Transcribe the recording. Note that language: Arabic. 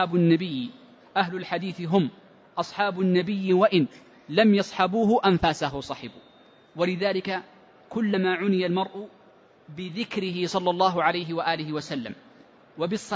النبي اهل الحديث هم اصحاب النبي وان لم يصحبوه انفاسه صحبوا ولذلك كلما عني المرء بذكره صلى الله عليه واله وسلم وبالصلاه